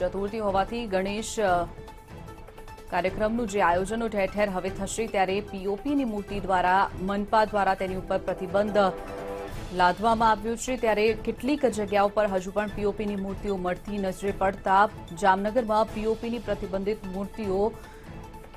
ચતુર્થી હોવાથી ગણેશ કાર્યક્રમનું જે આયોજનો ઠેર ઠેર હવે થશે ત્યારે પીઓપીની મૂર્તિ દ્વારા મનપા દ્વારા તેની ઉપર પ્રતિબંધ લાદવામાં આવ્યું છે ત્યારે કેટલીક જગ્યાઓ પર હજુ પણ પીઓપીની મૂર્તિઓ મળતી નજરે પડતા જામનગરમાં પીઓપીની પ્રતિબંધિત મૂર્તિઓ